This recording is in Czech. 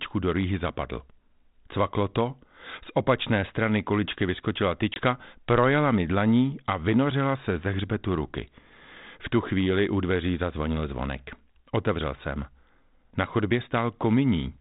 do rýhy zapadl. Cvaklo to, z opačné strany kuličky vyskočila tyčka, projela mi dlaní a vynořila se ze hřbetu ruky. V tu chvíli u dveří zazvonil zvonek. Otevřel jsem. Na chodbě stál kominík.